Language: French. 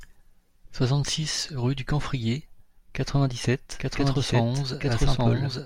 soixante-six rue du Camphrier, quatre-vingt-dix-sept, quatre cent onze à Saint-Paul